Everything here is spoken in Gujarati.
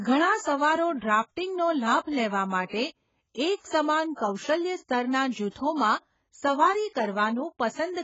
ઘણા સવારો ડ્રાફ્ટિંગનો લાભ લેવા માટે એકસમાન કૌશલ્ય સ્તરના જૂથોમાં સવારી કરવાનું પસંદ